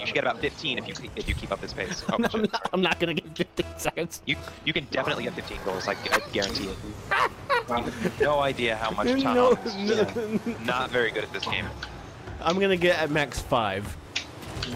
You should get about 15 if you keep, if you keep up this pace. Oh, I'm, not, I'm, not, I'm, not, gonna get 15 seconds. You you can definitely get 15 goals. I, I guarantee it. no idea how much time. No, no. Not very good at this game. I'm gonna get at max five.